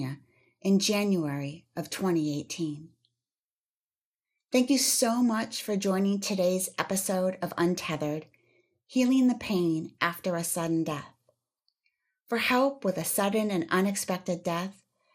in January of 2018. Thank you so much for joining today's episode of Untethered Healing the Pain After a Sudden Death. For help with a sudden and unexpected death,